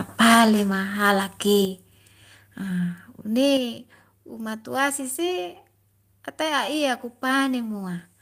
palema halake a une umatuwasi se ata'iya kupane moa